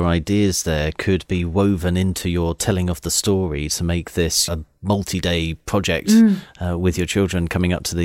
ideas there could be woven into your telling of the story to make this a multi day project mm. uh, with your children coming up to